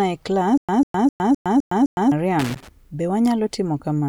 e klas, 'Maryam, be wanyalo timo kamano?